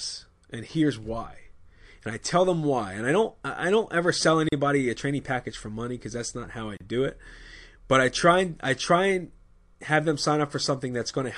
this, and here's why and I tell them why. And I don't I don't ever sell anybody a training package for money because that's not how I do it. But I try and I try and have them sign up for something that's going to